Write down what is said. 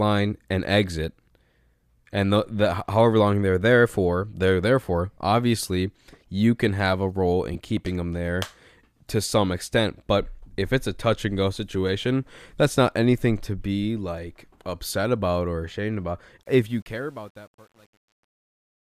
line and exit, and the, the however long they're there for, they're there for. Obviously, you can have a role in keeping them there to some extent, but if it's a touch and go situation, that's not anything to be like upset about or ashamed about. If you care about that part, like if you met them and now